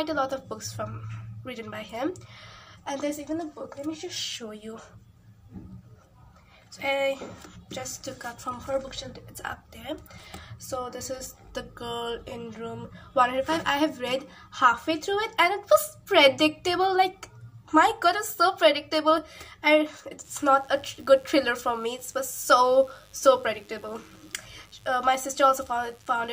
a lot of books from written by him. And there's even a book. Let me just show you. So I just took up from her bookshelf. It's up there. So this is the girl in room 105. I have read halfway through it, and it was predictable. Like my god it's so predictable and it's not a tr good thriller for me it was so so predictable uh, my sister also found it, found